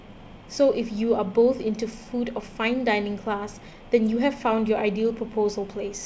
so if you are both into food of fine dining class then you have found your ideal proposal place